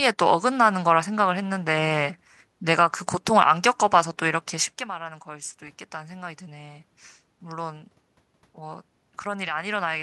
또 어긋나는 거라 생각을 했는데, 내가 그 고통을 안 겪어봐서 또 이렇게 쉽게 말하는 거일 수도 있겠다는 생각이 드네. 물론, 뭐 그런 일이 안 일어나야겠지만